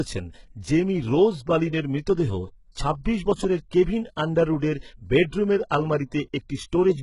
বলেছেন, Jamie Rose বলিনের মৃতদেহ ছাব্বিশ বছরের কেভিন আন্ডারউডের বেডরুমের আলমারিতে একটি স্টোরেজ